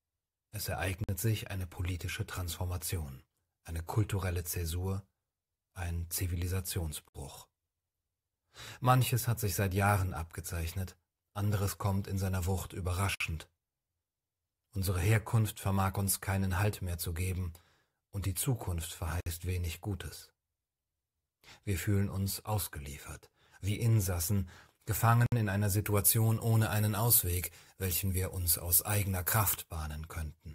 Es ereignet sich eine politische Transformation, eine kulturelle Zäsur, ein Zivilisationsbruch. Manches hat sich seit Jahren abgezeichnet, anderes kommt in seiner Wucht überraschend. Unsere Herkunft vermag uns keinen Halt mehr zu geben, und die Zukunft verheißt wenig Gutes. Wir fühlen uns ausgeliefert, wie Insassen, gefangen in einer Situation ohne einen Ausweg, welchen wir uns aus eigener Kraft bahnen könnten.